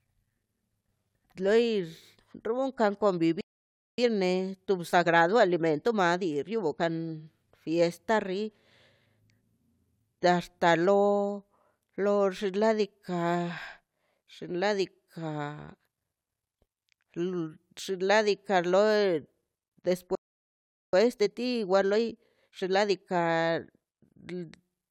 Loi run convivir ne tun sagrado alimento madi rio kan esta ri daxt lo xladika lu xinladika loi despues de ti wa loi xinladika